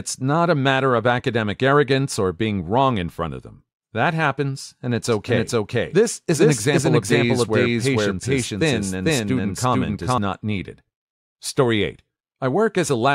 It's not a matter of academic arrogance or being wrong in front of them. That happens, and it's okay. This is an example of days where patience is thin and student comment is not needed. Story 8 I work as a lab